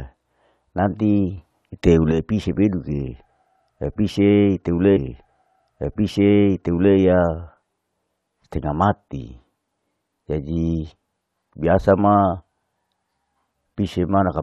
nanti tehule pise peduke, epise tehu leia stenga mati, jadi biasa ma pisio lakapeo